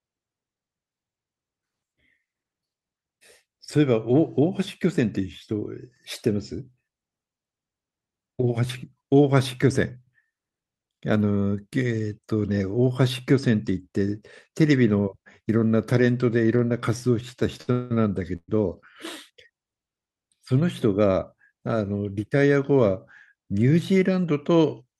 そういえば、お大橋巨船っていう人知ってます大橋、大橋巨船。あの、えーっとね、大橋巨泉って言って、テレビのいろんなタレントでいろんな活動をしてた人なんだけど、その人があのリタイア後はニュージーランドと